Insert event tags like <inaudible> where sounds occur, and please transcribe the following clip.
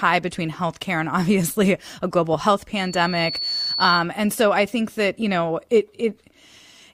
tie between healthcare and <laughs> obviously a global health pandemic. Um, and so I think that, you know, it, it,